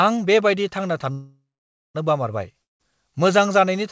आं बेबायदि थांना थानो बामारबाय! मोजां जानायनि